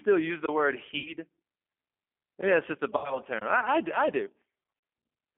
still use the word heed? Maybe that's just a Bible term. I, I, I do. It